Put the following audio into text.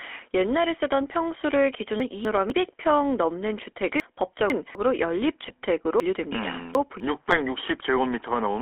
옛날에 쓰던 평수를 기준으로 하면 200평 넘는 주택은 법적으로 연립주택으로 분류됩니다. 음, 660제곱미터가 넘으면